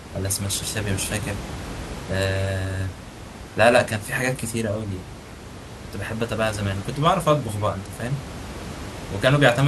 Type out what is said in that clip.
ولا اسمها الشرشابي مش فاكر آه لا لا كان في حاجات كتيرة أوي دي كنت بحب أتابعها زمان وكنت بعرف أطبخ بقى أنت فاهم وكانوا بيعتمدوا